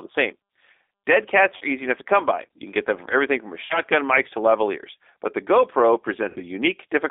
the same. Dead cats easy enough to come by. You can get them from everything from a shotgun mics to lavaliers. But the GoPro presents unique difficulty